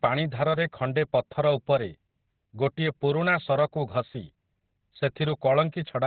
ପାଣି ଧାରରେ ଖଣ୍ଡେ ପଥର ଉପରେ, ଗୋଟିଏ ପୁରୁଣା ଶରକୁ ଘଷି, ସେଥିରୁ କଳଙ୍କି